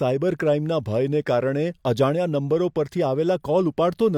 cyber ક્રાઇમના ભયને કારણે અજાણ્યા નંબરો પરથી આવેલા કોલ ઉપાડતો